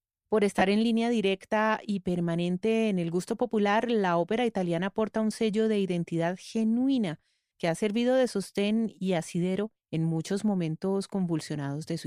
Por estar en línea directa y permanente en el gusto popular, la ópera italiana porta un sello de identidad genuina que ha servido de sostén y asidero en muchos momentos convulsionados de su